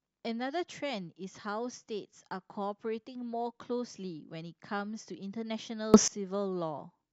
another trend is how states are cooperating more closely when it comes to international civil law